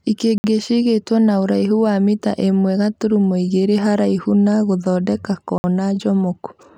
Ikĩngĩ ciigĩtwo na ũraihu wa mita ĩmwe gaturumo igĩrĩ haraihu na gũthondeka Kona njomoku